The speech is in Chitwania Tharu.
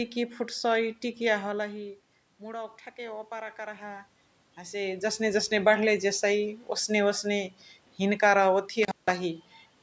टिकी फुट्सै टिकिया हलही मुणवक ठ्याकै ओपरा करहा हसे जसने जसने बणले जेसै ओसने ओसने हिनकर ओठी हलही